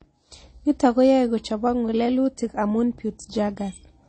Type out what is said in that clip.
Nitok ko yae kochopok ng'ulelutik amu Peutz Jaghers